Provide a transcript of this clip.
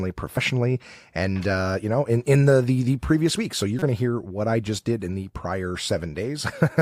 professionally, and, uh, you know, in, in the, the, the previous week. So you're going to hear what I just did in the prior seven days,